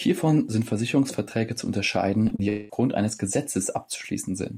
Hiervon sind Versicherungsverträge zu unterscheiden, die aufgrund eines Gesetzes abzuschließen sind.